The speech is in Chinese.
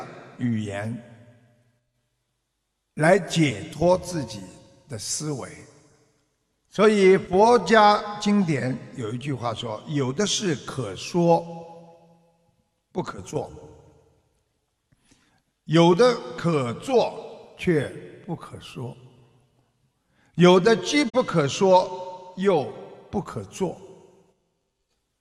语言来解脱自己的思维。所以佛家经典有一句话说：“有的事可说不可做，有的可做却不可说。”有的既不可说，又不可做，